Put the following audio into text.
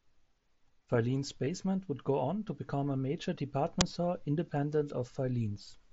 Filene's Basement would go on to become a major department store independent of Filene's.